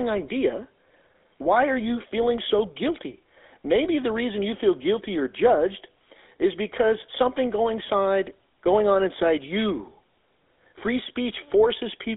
idea, why are you feeling so guilty? Maybe the reason you feel guilty or judged is because something going inside, going on inside you. Free speech forces people